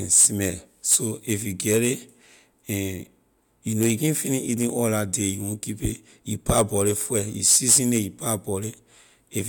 smell so if you get ley and you know you can finish eating all la day you want keep it you parboil ley first you season it you parboil it if